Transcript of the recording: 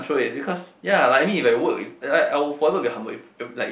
control it because ya like I mean if I work I I will forever be humble if like